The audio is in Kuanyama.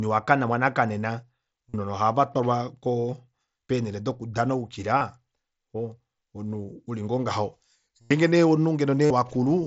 wanakanena ounona ohava twalwa koo keenele doku danaukilwa omunhu oo uli ngoo ngaho ngeenge nee omunhu ngee wakulu